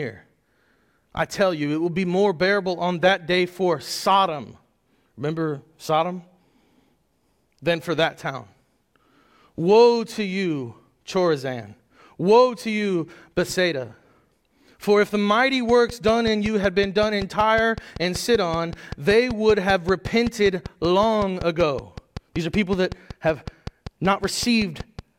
near. I tell you, it will be more bearable on that day for Sodom. Remember Sodom? Than for that town. Woe to you, Chorazin. Woe to you, Bethsaida! For if the mighty works done in you had been done in Tyre and Sidon, they would have repented long ago. These are people that have not received